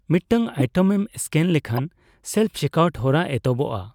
ᱢᱤᱫᱴᱟᱝ ᱟᱭᱴᱮᱢ ᱮᱢ ᱤᱥᱠᱮᱱ ᱞᱮᱠᱷᱟᱱ ᱥᱮᱞᱯᱷᱼᱪᱮᱠᱟᱩᱴ ᱦᱚᱨᱟ ᱮᱛᱚᱦᱚᱵᱜᱼᱟ ᱾